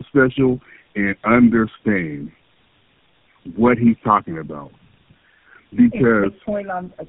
special and understand what he's talking about. Because and his point on uh,